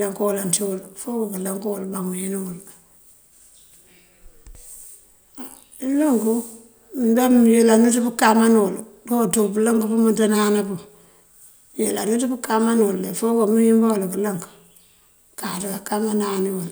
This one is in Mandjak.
kooloŋ ţí uwel. Uliluwanku mëënjá mëëyëlaniţ pëëkaaman uwël doowunţi pëëlënk pëëmëënţ dáanápun. Mëëyëlaniţ pëënkámaan uwël, il fo mëëwín báwël këëlënk.